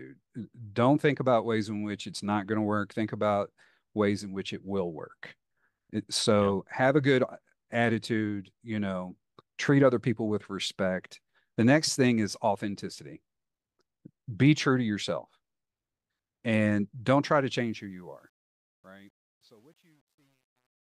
Don't think about ways in which it's not going to work. Think about ways in which it will work. so yeah. have a good attitude, you know, treat other people with respect. The next thing is authenticity. Be true to yourself and don't try to change who you are, right? So what you see on